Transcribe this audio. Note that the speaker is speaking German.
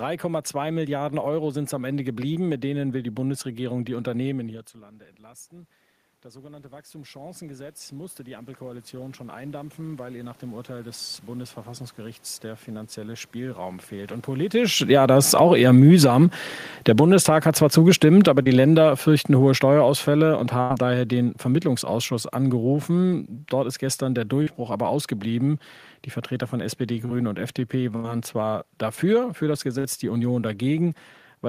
3,2 Milliarden Euro sind es am Ende geblieben, mit denen will die Bundesregierung die Unternehmen hierzulande entlasten. Das sogenannte Wachstumschancengesetz musste die Ampelkoalition schon eindampfen, weil ihr nach dem Urteil des Bundesverfassungsgerichts der finanzielle Spielraum fehlt. Und politisch, ja, das ist auch eher mühsam. Der Bundestag hat zwar zugestimmt, aber die Länder fürchten hohe Steuerausfälle und haben daher den Vermittlungsausschuss angerufen. Dort ist gestern der Durchbruch aber ausgeblieben. Die Vertreter von SPD, Grünen und FDP waren zwar dafür, für das Gesetz, die Union dagegen weil